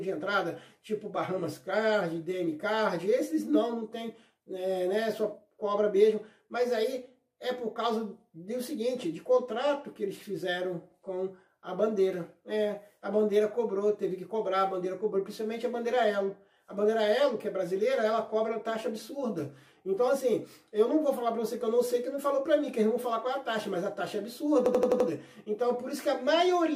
de entrada, tipo Bahamas Card, DM Card, esses não, não tem, é, né, né? Só cobra mesmo, mas aí é por causa do seguinte, de contrato que eles fizeram com a bandeira. É, a bandeira cobrou, teve que cobrar, a bandeira cobrou, principalmente a bandeira Elo. A bandeira Elo, que é brasileira, ela cobra taxa absurda. Então, assim, eu não vou falar para você que eu não sei, que não falou para mim, que eles não vão falar qual é a taxa, mas a taxa é absurda. Então, por isso que a maioria